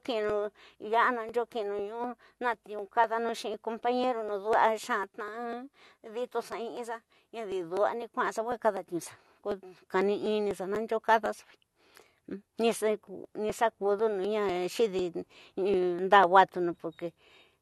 kiñnu ñya ña, ñanyo kiñnu ñnu ñti ñkadanu xi ñin. Compararemos dua ññxara ññaa ditonxa in ñxa madi dua ni ñkuaxa ñki kada ñti ñxa ko ñkadiñi ñinyo ñkañxa, ni xa kudunu ñka xidini nda ñatu ñvu, porque